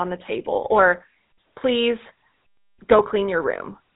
on the table or please go clean your room